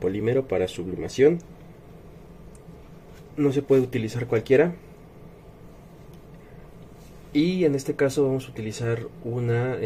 polímero para sublimación. No se puede utilizar cualquiera. Y en este caso vamos a utilizar una